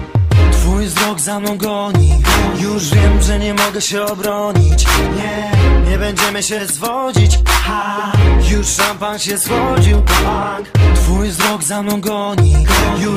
Twój wzrok za mną goni Już wiem, że nie mogę się obronić Nie będziemy się zwodzić ha, Już szampan się słodził tak Twój wzrok za mną goni Już